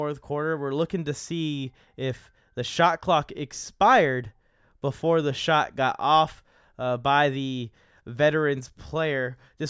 fourth quarter. We're looking to see if the shot clock expired before the shot got off uh, by the veterans player. This